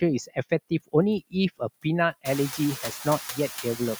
is effective only if a peanut allergy has not yet developed